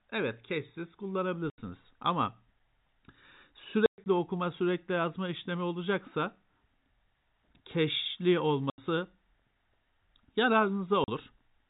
evet keşsiz kullanabilirsiniz. Ama sürekli okuma sürekli yazma işlemi olacaksa keşli olması yararınıza olur.